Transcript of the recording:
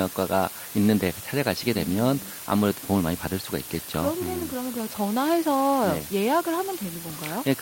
있는 데 찾아가시게 되면 아무래도 도움을 많이 받을 수가 있겠죠. 그런 데는 음. 그러면 그냥 전화해서 네. 예약을 하면 되는 건가요? 네,